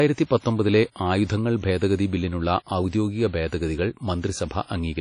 രണ്ടായിരത്തി പത്തൊമ്പതിലെ ആയുധങ്ങൾ ഭേദഗതി ബില്ലിനുള്ള ഔദ്യോഗിക ഭേദഗതികൾ മന്ത്രിസഭ അംഗീകരിച്ചു